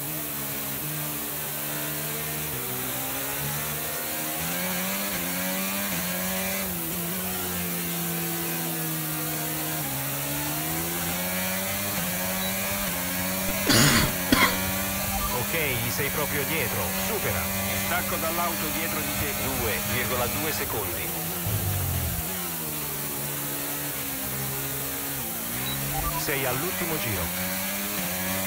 sei proprio dietro. Supera. Distacco dall'auto dietro di te. 2,2 secondi. sei all'ultimo giro.